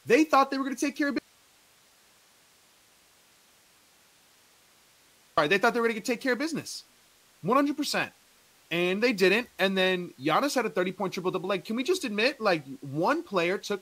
They thought they were going to take care of sorry. They thought they were going to take care of business. 100% and they didn't. And then Giannis had a 30 point triple double. Like, can we just admit, like, one player took